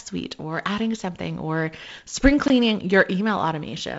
suite or adding something or spring cleaning your email automations.